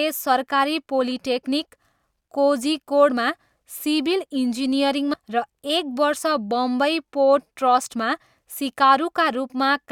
सरकारी पोलिटेक्निक, कोझिकोडमा सिभिल इन्जिनियरिङमा र एक वर्ष बम्बई पोर्ट ट्रस्टमा सिकारुका रूपमा